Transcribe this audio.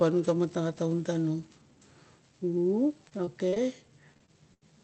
panung ka mata xataun tanung ok